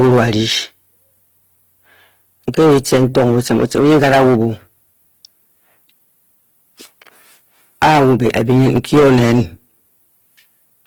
kyiru a rydi e ebyi tce n tongh o oteim, otcim mu yen a-a wubbing a byi nyin n-kye nen